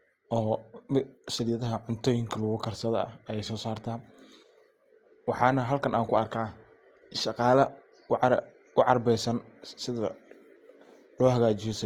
Oo salidaha cuntoyinka lagu karsado ay so sarto waxana halkan an kuarka shaqala u arbiyeysan sidaa lo hagajiyo